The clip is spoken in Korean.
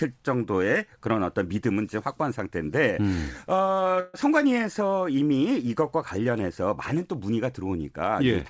정도의 그런 어떤 믿음은 지금 확보한 상태인데 음. 어, 선관위에서 이미 이것과 관련해서 많은 또 문의가 들어오니까 예.